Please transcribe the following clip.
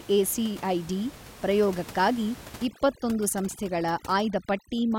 PLACID ಪ್ರಯೋಗಕ್ಕಾಗಿ ಇಪ್ಪತ್ತೊಂದು ಸಂಸ್ಥೆಗಳ ಆಯ್ದಪಟ್ಟಿ